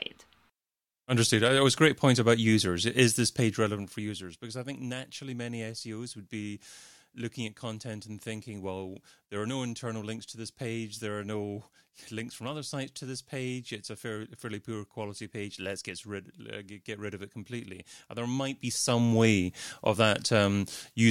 Understood. It was a great point about users. Is this page relevant for users? Because I think naturally many SEOs would be looking at content and thinking, well, there are no internal links to this page. There are no links from other sites to this page. It's a fairly poor quality page. Let's get rid, get rid of it completely. And there might be some way of that um, user